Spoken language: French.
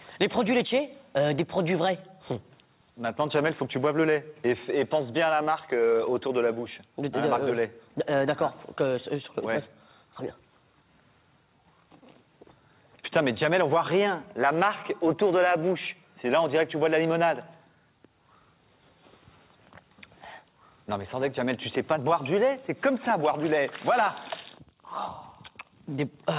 Les produits laitiers, des produits vrais. Hum. Maintenant, Jamel, faut que tu boives le lait. Et, pense bien à la marque autour de la bouche. la marque de lait. D'accord. Ouais. Très bien. Putain, mais Jamel, on voit rien. La marque autour de la bouche. C'est là, on dirait que tu bois de la limonade. Non mais que Jamel, tu sais pas boire du lait C'est comme ça, boire du lait. Voilà. Des,